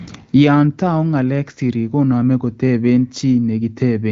Yaan tau ng�aleek siriik koname kotebeen chik nekiteeben